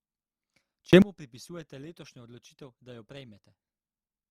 Čemu pripisujete letošnjo odločitev, da jo prejmete?